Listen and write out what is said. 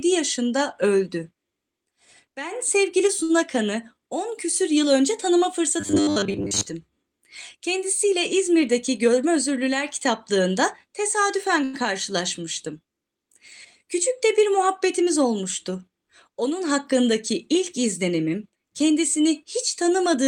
yaşında öldü. Ben sevgili Sunakan'ı 10 küsür yıl önce tanıma fırsatını bulabilmiştim. Kendisiyle İzmir'deki Görme Özürlüler kitaplığında tesadüfen karşılaşmıştım. Küçük de bir muhabbetimiz olmuştu. Onun hakkındaki ilk izlenimim kendisini hiç tanımadığım